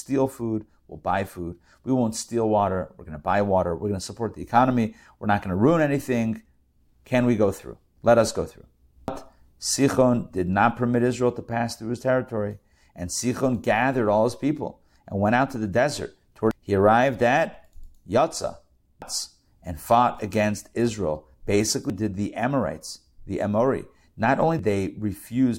steal food, We'll buy food. We won't steal water. We're going to buy water. We're going to support the economy. We're not going to ruin anything. Can we go through? Let us go through. But Sichon did not permit Israel to pass through his territory, and Sichon gathered all his people and went out to the desert toward He arrived at Yatza, Yatz, and fought against Israel. Basically, did the Amorites, the Amori, not only did they refuse